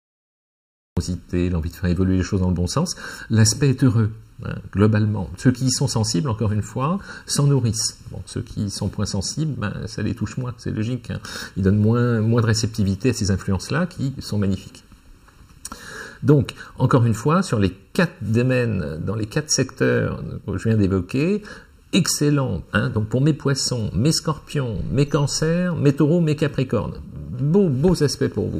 générosité, l'envie de faire évoluer les choses dans le bon sens, l'aspect est heureux. Hein, globalement. Ceux qui y sont sensibles, encore une fois, s'en nourrissent. Bon, ceux qui y sont point sensibles, ben, ça les touche moins, c'est logique. Hein. Ils donnent moins de réceptivité à ces influences-là qui sont magnifiques. Donc, encore une fois, sur les quatre domaines, dans les quatre secteurs que je viens d'évoquer, excellent. Hein. Donc pour mes poissons, mes scorpions, mes cancers, mes taureaux, mes capricornes. Beaux, beaux aspects pour vous.